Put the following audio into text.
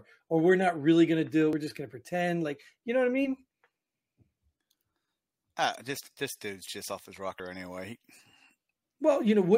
or we're not really going to do it. We're just going to pretend. Like, you know what I mean? Uh, ah, just this dude's just off his rocker anyway. Well, you know, what,